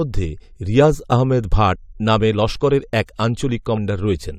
মধ্যেরিয়াজআহমেদ ভাট নামেলস্করেরএকআঞ্চলিক কমাণ্ডার রয়েছেন